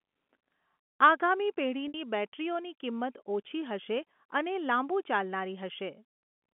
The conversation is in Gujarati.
આગામી પેઢીની બૅટરીઓની કિંમત ઓછી હશે અને લાંબુ ચાલનારી હશે.